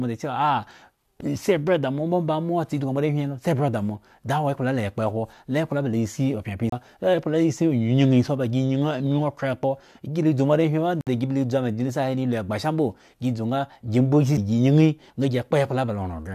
mo cewa si ebra da mo ombomba aa mbo nwo tsa edgu moarewhi si bre da mo da wo ekplale la ba le kpokhwo ekpla le la ba le si pyepyan ba owekpla le nyinyin si ba gi nyin okhro he e kpo dzu moarewhi la ba gi wanda gi bi lidzu ama jalisa hele lu egba sha mboo gi dzu nga gi mbo sisi gi nyin nga gi kpo ekpla la ran gre